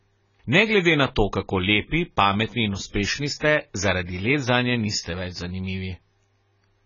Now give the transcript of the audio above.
Ne glede na to, kako lepi, pametni in uspešni ste, zaradi let zanje niste več zanimivi.